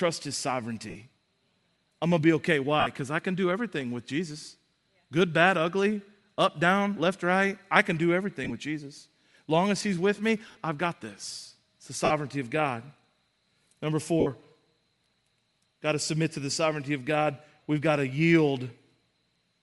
trust his sovereignty. I'm going to be okay. Why? Because I can do everything with Jesus good, bad, ugly, up, down, left, right. I can do everything with Jesus. Long as He's with me, I've got this. It's the sovereignty of God. Number four, got to submit to the sovereignty of God. We've got to yield